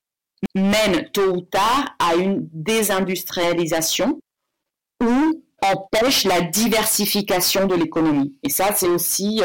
mène tôt ou tard à une désindustrialisation ou empêche la diversification de l'économie. Et ça, c'est aussi